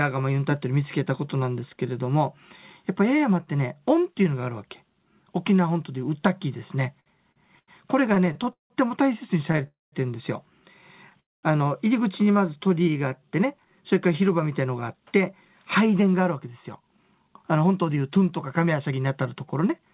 ダーガマユンタっていうの見つけたことなんですけれどもやっぱ八重山ってね恩っていうのがあるわけ沖縄本島でいう歌木ですねこれがねとっても大切にされてるんですよあの入り口にまず鳥居があってねそれから広場みたいのがあって拝殿があるわけですよあの本当でいうトゥンとか亀やしゃになったるところね